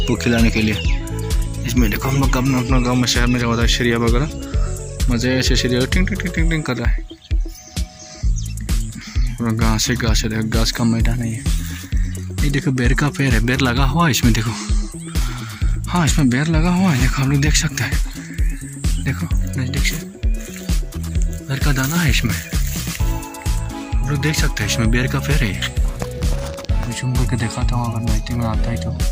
को खिलाने के लिए इसमें देखो हम लोग अपना अपना गाँव में शहर में जो होता है शरिया वगैरह मज़े ऐसे शरिया टिंग टिंग टिंग टिंग टिंग कर रहा है पूरा घास है घास है देखो घास का मैदान है ये देखो बेर का पेड़ है बेर लगा हुआ है इसमें देखो हाँ इसमें बेर लगा हुआ है देखो हम लोग देख सकते हैं देखो नज़दीक से बेर का दाना है इसमें हम लोग देख सकते हैं इसमें बेर का पेड़ है जूम करके दिखाता हूँ अगर नजदीक में आता है तो